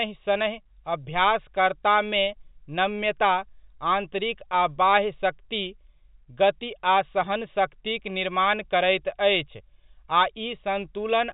शनैः अभ्यासकर्तामे नम्यता, आन्तरिक आ बाह्य शक्ति, गति आ सहनशक्तिक निर्माण करैत अछि आ ई सन्तुलन